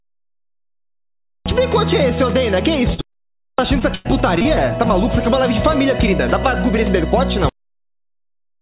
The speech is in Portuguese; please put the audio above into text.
Que decote é esse, Odeina? Que isso? Tá achando isso aqui é putaria? Tá maluco? Isso aqui é uma live de família, querida. Dá pra cobrir esse decote, não?